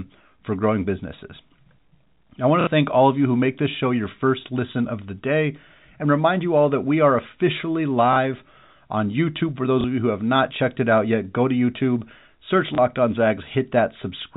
for growing businesses. I want thank all of you who make this show your first listen of the day and remind you all that we are officially live on YouTube. For those of you who have not checked it out yet, go to YouTube, Search Locked On Zags, hit that subscribe